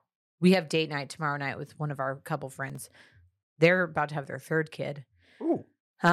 we have date night tomorrow night with one of our couple friends. They're about to have their third kid. Ooh.